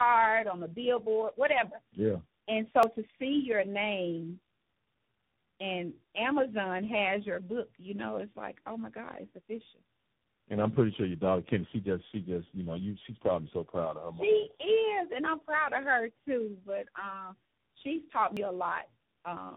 card, on a billboard, whatever. Yeah. And so to see your name and Amazon has your book, you know, it's like, oh my God, it's official. And I'm pretty sure your daughter Kenny, she just she just, you know, you she's probably so proud of her She moms. is, and I'm proud of her too. But um she's taught me a lot um